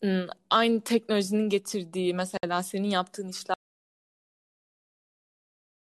ım, aynı teknolojinin getirdiği mesela senin yaptığın işler olmasa